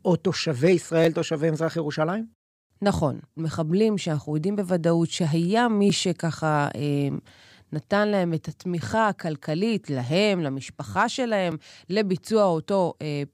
או תושבי ישראל, תושבי מזרח ירושלים? נכון, מחבלים שאנחנו יודעים בוודאות שהיה מי שככה אה, נתן להם את התמיכה הכלכלית, להם, למשפחה שלהם, לביצוע אותו אה,